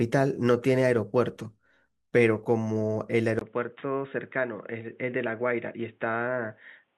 capital, no tiene aeropuerto. Pero como el aeropuerto cercano es el de La Guaira y está